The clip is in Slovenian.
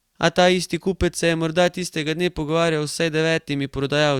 A ta isti kupec se je morda tistega dne pogovarjal z vsaj devetimi prodajalci